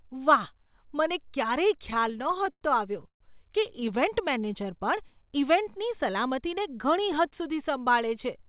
વાહ, મને ક્યારેય ખ્યાલ નહોતો આવ્યો કે ઇવેન્ટ મેનેજર પણ ઇવેન્ટની સલામતીને ઘણી હદ સુધી સંભાળે છે!